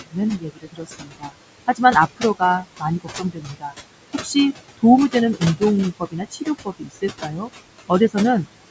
얘기를 들었습니다. 하지만 앞으로가 많이 걱정됩니다. 혹시 도움이 되는 운동법이나 치료법이 있을까요? 어려서는